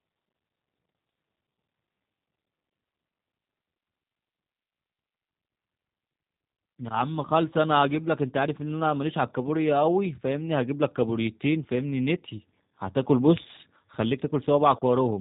يا عم خالص انا هجيب لك انت عارف ان انا ماليش على الكابوريا قوي فاهمني هجيب لك كابوريتين فاهمني نتي هتاكل بص خليك تاكل صوابعك وراهم